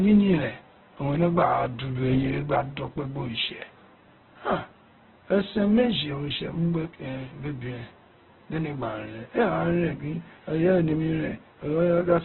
nini ren owun ene wa gha do udo efe gba dokpe gbe oritse, esen meji gberu gba ren ene ee wa ren gin ee ren, ene wa abu